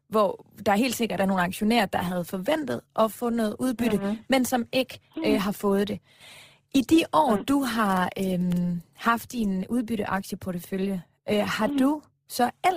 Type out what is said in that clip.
hvor der er helt sikkert er nogle aktionærer, der havde forventet at få noget udbytte, mm-hmm. men som ikke øh, mm. har fået det. I de år, mm. du har øh, haft din udbytteaktieportefølje, øh, har mm. du så